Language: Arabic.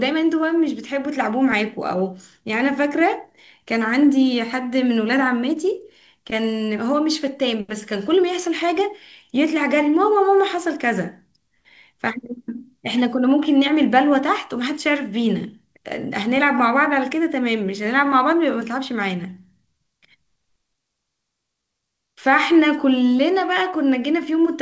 انتوا بقى مش بتحبوا تلعبوه معاكوا او يعني انا فاكرة كان عندي حد من ولاد عماتي كان هو مش فتان بس كان كل ما يحصل حاجة يطلع جري ماما ماما حصل كذا فاحنا كنا ممكن نعمل بلوة تحت ومحدش يعرف بينا هنلعب مع بعض على كده تمام مش هنلعب مع بعض يبقى ما تلعبش معانا فاحنا كلنا بقى كنا جينا في يوم